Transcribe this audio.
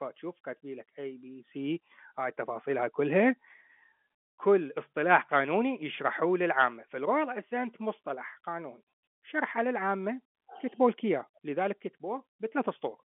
شوف كاتبين لك اي بي سي هاي التفاصيل هاي كلها كل اصطلاح قانوني يشرحوه للعامه فالرويال اسنت مصطلح قانوني شرحه للعامه كتبوا لك اياه لذلك كتبوه بثلاث سطور